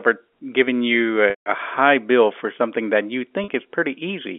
given you a, a high bill for something that you think is pretty easy?